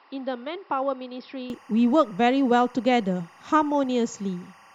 in the Manpower Ministry we work very well together harmoniously